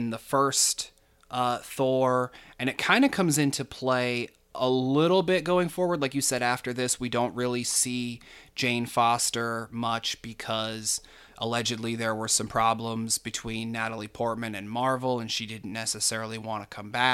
the first uh, Thor, and it kind of comes into play a little bit going forward. Like you said, after this, we don't really see Jane Foster much because allegedly there were some problems between Natalie Portman and Marvel, and she didn't necessarily want to come back